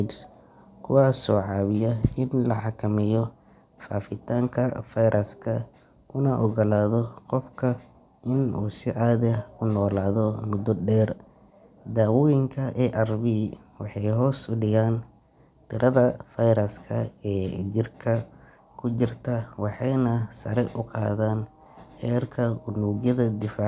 kuwaasoo caawiya in la xakameeyo faafitaanka fayraska una oggolaada qofka inuu si caadi ah u noolaado muddo dheer. Daawooyinka ARV waxay hoos u dhigaan tirada fayraska ee jirka ku jirta waxayna sare u qaadaan heerka unugyada difaaca